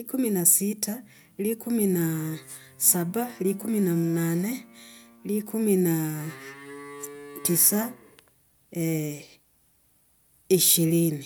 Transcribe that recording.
likumi na sita, likumi na saba, likumi na munane, likumi na tisa, e ishirini.